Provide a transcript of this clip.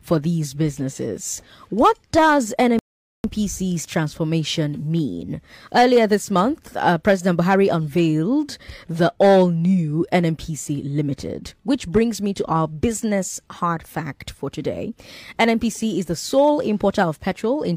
for these businesses. What does NNPC's transformation mean? Earlier this month, uh, President Buhari unveiled the all new NNPC Limited, which brings me to our business hard fact for today. NNPC is the sole importer of petrol into